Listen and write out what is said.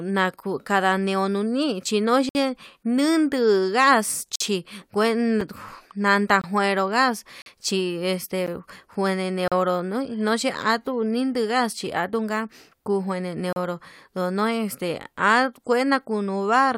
kada ñiunuu ni chí nonyee nundu gas chí kuen nandajuero gas chí este njune niuru nui nonchi atuu nindu gas chi atunga kuu njune niuru nduno este akuena ndunu barnuu